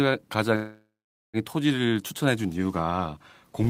가장이 토지를 추천해 준 이유가